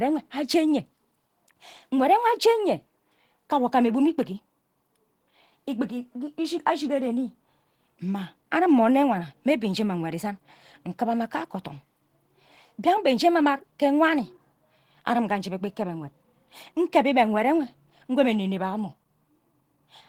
enwe aje nyen nkwed enwe aje nyen ke awo ke mme bum ikpeki ikpeke ije kere nni mma amim mme onno wana na eybe nje mme nkwed isand nkiba mma kake odom mbian mbe nje ememad ke wani arim ke nje be keb be kwed nkebi be kwed enwe ukwo mme eneneb ammo